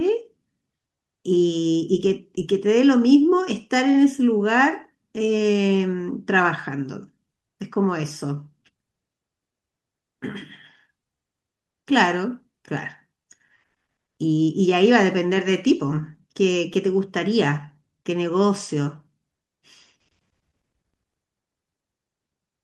y, y que, y que te dé lo mismo estar en ese lugar eh, trabajando. Es como eso. Claro, claro. Y, y ahí va a depender de tipo. ¿Qué, qué te gustaría? ¿Qué negocio?